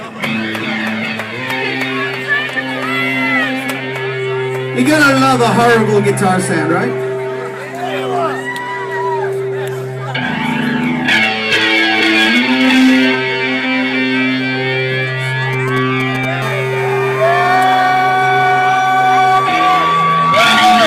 You're gonna love a horrible guitar sound, right?